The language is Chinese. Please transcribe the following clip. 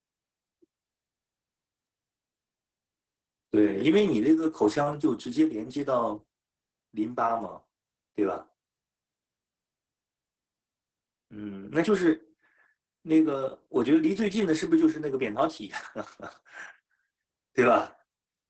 对，因为你那个口腔就直接连接到淋巴嘛，对吧？嗯，那就是那个，我觉得离最近的是不是就是那个扁桃体，对吧？